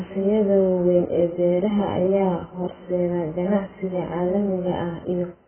Ganacsiyada waaweyn ee beeraha ayaa horseeda ganacsiga caalamiga ah iyo